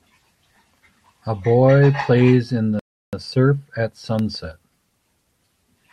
A boy plays in the surf at sunset.